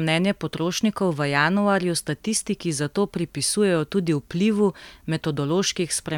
mnenje potrošnikov v januarju statistiki zato pripisujejo tudi vplivu metodoloških